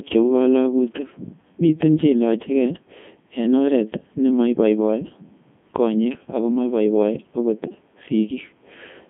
cheu kalagutik miten Che ilochegei en oret ne maiboiboi konyek ak maiboiboi agot sigik